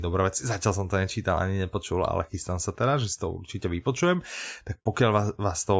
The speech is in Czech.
dobré veci. Zatiaľ som to nečítal ani nepočul, ale chystám sa teda, že si to určite vypočujem. Tak pokiaľ vás, vás to